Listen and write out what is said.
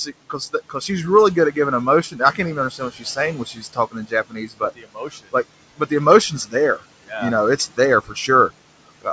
see, because because she's really good at giving emotion. I can't even understand what she's saying when she's talking in Japanese, but, but the emotion, like, but the emotion's there. Yeah, you know, it's there for sure. Uh,